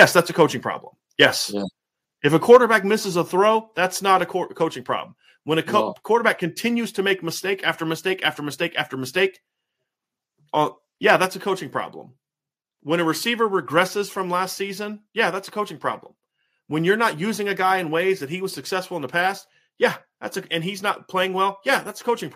Yes, that's a coaching problem. Yes. Yeah. If a quarterback misses a throw, that's not a co- coaching problem. When a co- quarterback continues to make mistake after mistake after mistake after mistake, uh, yeah, that's a coaching problem. When a receiver regresses from last season, yeah, that's a coaching problem. When you're not using a guy in ways that he was successful in the past, yeah, that's a, and he's not playing well, yeah, that's a coaching